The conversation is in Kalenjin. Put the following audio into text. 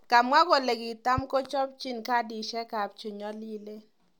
Kamwa kole kitamkokochinb"Kadishek kap chenyolilen".